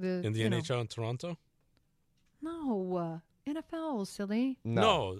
The, in the NHL know. in Toronto. No, uh, NFL, silly. No.